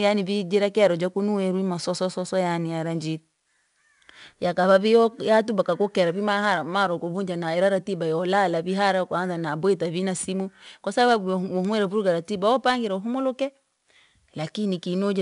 yaani vijira kero jakunu werwi masoso soso yaani yara njire, yakava vio ati vakakukera vi mahaa mara wakavunja na ira ratiba yolala vi ha mawakaanza habwita vi nasimu. Kwasabu wahumwire vuruga ratiba, u wapangire uhumuluke, lakini kinojajujo